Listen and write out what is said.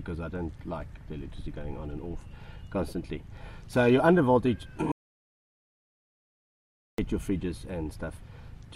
because I don't like the electricity going on and off constantly. So your under voltage get your fridges and stuff